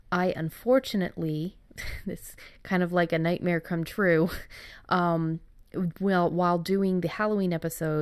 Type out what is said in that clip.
I unfortunately, this kind of like a nightmare come true. Um, well, while doing the Halloween episodes,